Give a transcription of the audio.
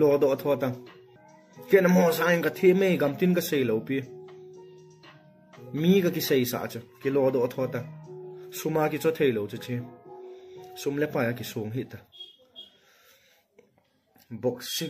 दो अथवा तं के नमो का थी मैं गमतीन का सही लो पी mi ka ki sei sa cha ki lo do tho ta suma ki cho thei lo cha chi sum le pa ya ki sung hi ta boxing